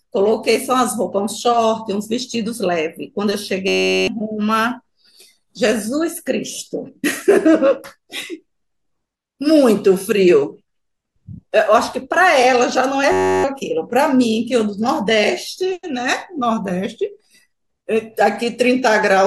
coloquei só as roupas, uns short, uns vestidos leves. Quando eu cheguei em Roma, Jesus Cristo, muito frio. Eu acho que para ela já não é aquilo. Para mim, que eu do Nordeste, né? Nordeste, eh, aqui 30 graus